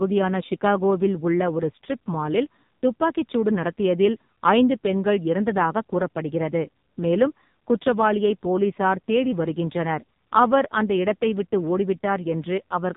பகுதியான சிகாகோவில் உள்ள ஒரு ஸ்ட்ரிப் மாலில் துப்பாக்கிச் சூடு நடத்தியதில் ஐந்து பெண்கள் இறந்ததாகக் கூறப்படுகிறது, மேலும் குற்றவாளியை போலீசார் தேடி வருகின்றனர், அவர் அந்த இடத்தை விட்டு ஓடிவிட்டார் என்று அவர்கள்